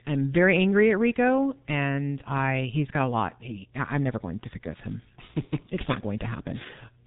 am very angry at Rico and I he's got a lot. He I'm never going to forgive him. it's not going to happen.